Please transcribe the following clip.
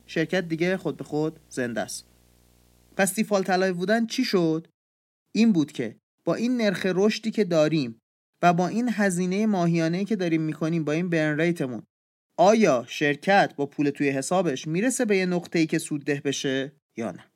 شرکت دیگه خود به خود زنده است پس دیفالت الایو بودن چی شد این بود که با این نرخ رشدی که داریم و با این هزینه ماهیانه که داریم میکنیم با این برن ریتمون آیا شرکت با پول توی حسابش میرسه به یه نقطه‌ای که سودده بشه یا نه